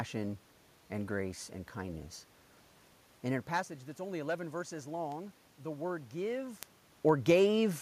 compassion and grace and kindness. And in a passage that's only 11 verses long, the word give or gave